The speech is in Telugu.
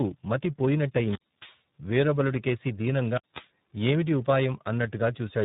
మతి పోయినట్టయింది, వీరబలుడికేసి, దీనంగా, ఏమిటి ఉపాయం అన్నట్టుగా చూసాడు,